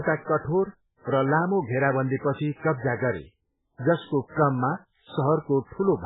एउटा कठोर र लामो घेराबन्दीपछि कब्जा गरे जसको क्रममा सहरको ठुलो